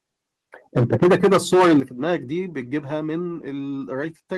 انت كده كده الصور اللي في دماغك دي بتجيبها من ال- قراية